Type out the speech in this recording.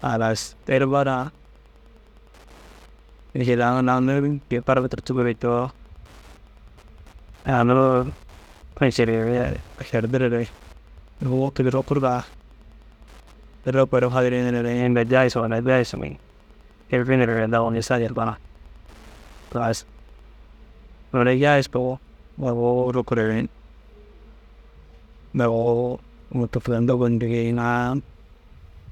Halas teru bara mišil launum gii farar turtigire coo «unintelligible» ešerdiere nuu wôkid rukuruga kirire kore fadiryenere inda jaayis walla jaayišmi te finirere dago mesašir koona. Halas noore jayiskogo agu rukurere dagoo môto kilando gondirgi ina